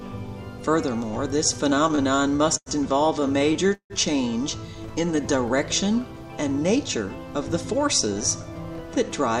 Furthermore, this phenomenon must involve a major change in the direction and nature of the forces that drive